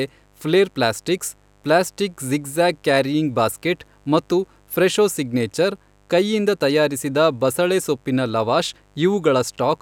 flare plastics, plastic zig zag carrying basket ಮತ್ತು Fresho signature, ಕೈಯಿಂದ ತಯಾರಿಸಿದ ಬಸಳೆ ಸೊಪ್ಪಿನ ಲವಾಷ್ ಇವುಗಳ ಸ್ಟಾಕ್